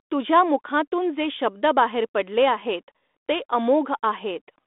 तुझ्या मुखांतून जे शब्द बाहेर पडले आहेत ते अमोघ आहेत.